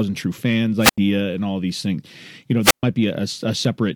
true fans idea and all these things. You know, might be a, a separate